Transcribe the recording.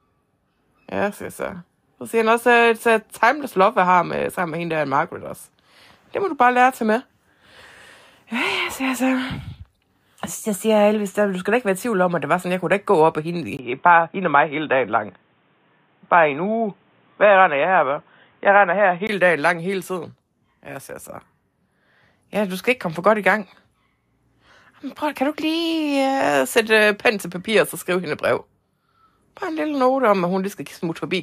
Ja, siger jeg så. Så siger han også, at Timeless Love jeg har med, sammen med hende der, Margaret også. Det må du bare lære til med. Ja, ja, så jeg så... Altså, så jeg siger jeg Elvis, du skal da ikke være i tvivl om, at det var sådan, jeg kunne da ikke gå op og hende, bare hende og mig hele dagen lang. Bare en uge. Hvad render jeg her, hvad? Jeg render her hele dagen lang, hele tiden. Ja, så jeg så. Ja, du skal ikke komme for godt i gang. Men prøv, kan du ikke lige uh, sætte uh, pen til papir og så skrive hende brev? Bare en lille note om, at hun lige skal smutte forbi